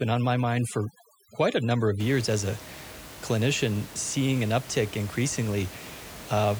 been on my mind for quite a number of years as a clinician, seeing an uptick increasingly of